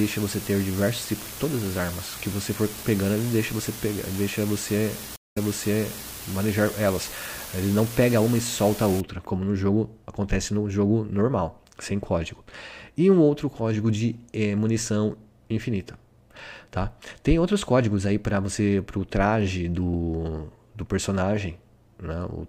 deixa você ter diversos tipos, todas as armas que você for pegando, ele deixa você pegar, deixa você manejar elas. Ele não pega uma e solta a outra, como no jogo acontece no jogo normal, sem código. E um outro código de é, munição infinita, tá? Tem outros códigos aí para você para o traje do, do personagem, né? O